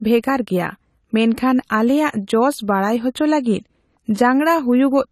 ᱵᱷᱮᱜᱟᱨ ᱜᱮᱭᱟ, ᱢᱮᱱᱠᱷᱟᱱ ᱟᱞᱮᱭᱟᱜ ᱡᱚᱥ ᱵᱟᱲᱟᱭ ᱦᱚᱪᱚ ᱞᱟᱹᱜᱤᱫ ᱡᱟᱝᱜᱲᱟ ᱦᱩᱭᱩᱚᱼᱜ